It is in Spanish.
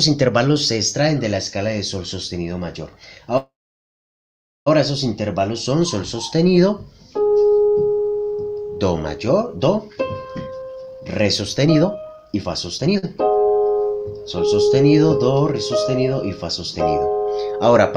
intervalos se extraen de la escala de sol sostenido mayor. Ahora esos intervalos son sol sostenido, do mayor, do, re sostenido y fa sostenido. Sol sostenido, do, re sostenido y fa sostenido. Ahora,